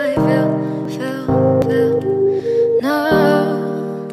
fill, fill, fill. No,